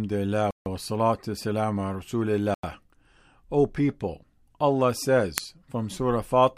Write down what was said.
walhamdulillah, wa salatu salam ala rasulillah. O people, Allah says from Surah Fatir,